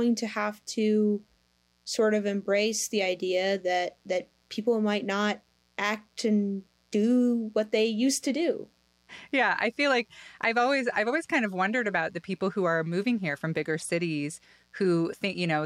to have to sort of embrace the idea that that people might not act and do what they used to do yeah, I feel like I've always I've always kind of wondered about the people who are moving here from bigger cities who think, you know,